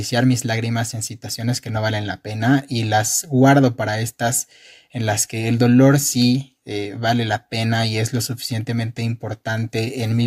mis lágrimas en situaciones que no valen la pena y las guardo para estas en las que el dolor sí eh, vale la pena y es lo suficientemente importante en mi